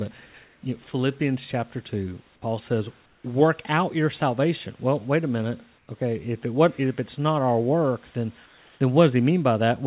but you know, Philippians chapter 2 Paul says work out your salvation. Well, wait a minute Okay, if it what if it's not our work, then then what does he mean by that?